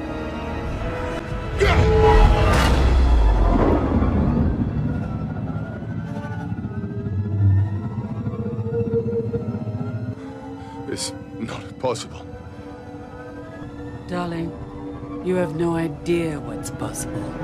It's not possible. Darling, you have no idea what's possible.